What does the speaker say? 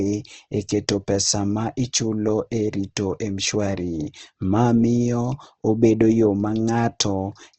e keto pesa ma ichulo e rito Mshwari. Ma miyo obedo yoo ma ngato